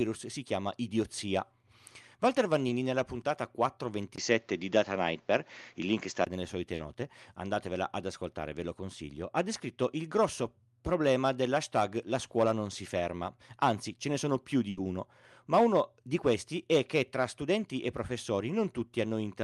virus si chiama idiozia. Walter Vannini nella puntata 427 di Data Nightmare, il link sta nelle solite note, andatevela ad ascoltare, ve lo consiglio, ha descritto il grosso problema dell'hashtag la scuola non si ferma, anzi ce ne sono più di uno, ma uno di questi è che tra studenti e professori non tutti hanno internet